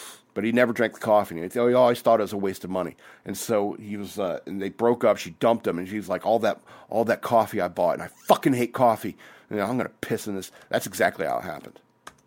But he never drank the coffee. And he always thought it was a waste of money. And so he was, uh, and they broke up. She dumped him, and she's like, "All that, all that coffee I bought, and I fucking hate coffee. And I'm gonna piss in this." That's exactly how it happened.